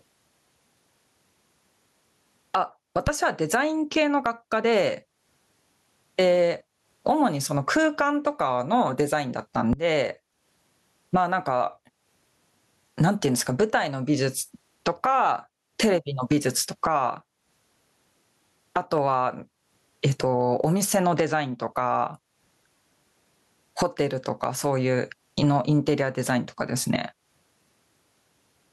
あ、私はデザイン系の学科で、で、主にその空間とかのデザインだったんで、まあなんか、なんていうんですか、舞台の美術とか、テレビの美術とか、あとは、えっと、お店のデザインとか、ホテルとか、そういうのインテリアデザインとかですね。